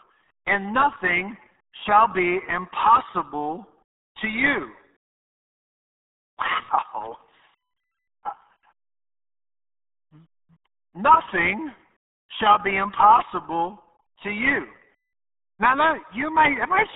and nothing shall be impossible to you. Wow. Uh, nothing shall be impossible to you. Now, now you might it might